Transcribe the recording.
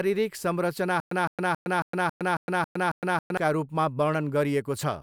शारीरिक संरचनाहरूलाई प्वालका रूपमा वर्णन गरिएको छ।